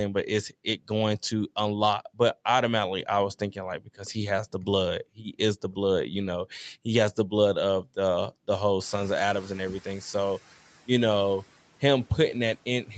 but is it going to unlock? But automatically, I was thinking like because he has the blood, he is the blood, you know, he has the blood of the the whole sons of Adams and everything, so you know, him putting that in,